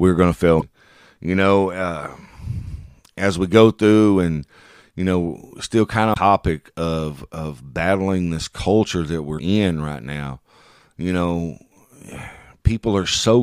we are going to fail You know, uh, as we go through and you know, still kind topic of of battling this culture that we're in right now. You know, people are so